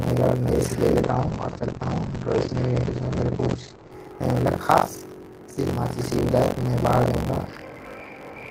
आएगा मैं इसे ले लेता हूँ और चलता हूँ ड्रॉइस इसमें भी नहीं कुछ मेरे को कुछ नहीं मिला ख़ास सिर्फ माचिस ही मिला है तो मैं बाहर जाऊँगा